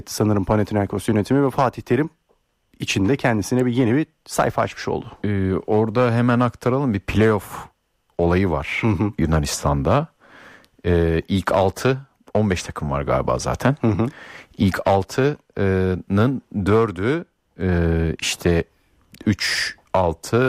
sanırım Panathinaikos yönetimi ve Fatih Terim içinde kendisine bir yeni bir sayfa açmış oldu. Ee, orada hemen aktaralım bir playoff olayı var Yunanistan'da. Ee, ilk 6 15 takım var galiba zaten. Hı hı. İlk 6'nın 4'ü e, işte 3 6